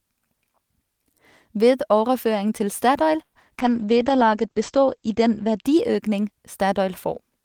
Ved overføring til Statoil kan vederlaget bestå i den verdiøkning Statoil får.